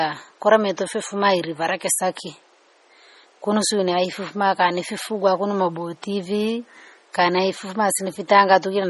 kula mitu vifuma ili vara kisaki, kunusuna ifufu maa akanififugwa kuno maboti vii. Kana ifuma sinifitanga tukire